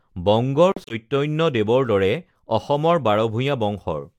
বংগৰ চৈতন্য দেৱৰ দৰে অসমৰ বাৰভূঞা বংশৰ